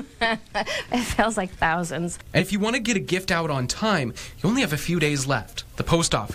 it feels like thousands. And if you want to get a gift out on time, you only have a few days left. The post office